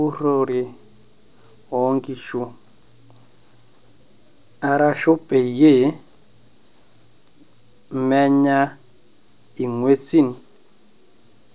empurrore oo nkishu, arashu peyie menya ing'uesin